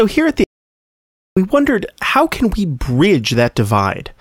here at the we wondered how can we bridge that divide?